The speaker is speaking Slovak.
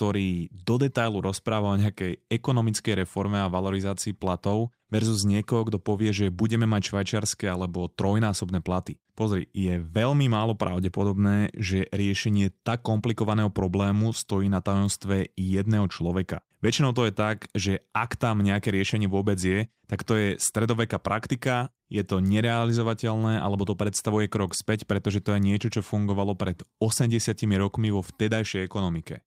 ktorý do detailu rozpráva o nejakej ekonomickej reforme a valorizácii platov versus niekoho, kto povie, že budeme mať švajčiarske alebo trojnásobné platy. Pozri, je veľmi málo pravdepodobné, že riešenie tak komplikovaného problému stojí na tajomstve jedného človeka. Väčšinou to je tak, že ak tam nejaké riešenie vôbec je, tak to je stredoveká praktika, je to nerealizovateľné alebo to predstavuje krok späť, pretože to je niečo, čo fungovalo pred 80 rokmi vo vtedajšej ekonomike.